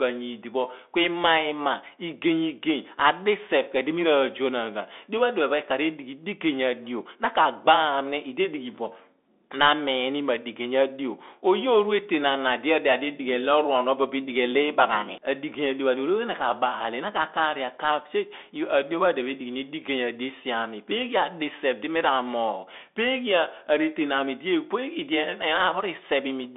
bo kuima ima, igay, disoph kue di mi raazuanaan ghan. A di̱o pho adiphe pho ekaar adigh digey a dio na ka gbaainm idieḏighibo na amiin ni mo adigey adio oye olo eetea̱n a̱na di edighe o iibaghaami naina oruoo̱mi. A ḏi gey adio pho na ku kaaph ni, akaari akaaph siey, arodo̱n pho adigey adio osiami phee̱ghe adiseph dimiraamoogh, peeghie idi enaan pho riseph imi.